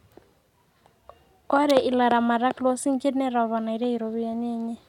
ore ilaramatak loo sinkir netoponaitie iropiyiani enye